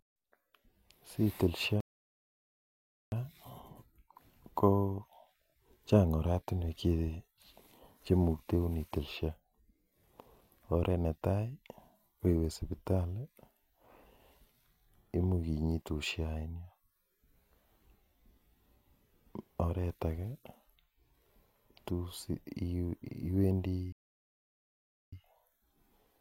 Sitil sha ko chang oratinwek chemukteun itil sha oret netai ko iwe sipitali imuch kinyitun sha eng yo oret age ko iwendi